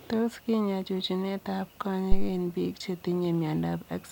Tos kinyaa chunchunet ap konyek eng pik cheyinye miondoop Axenfeld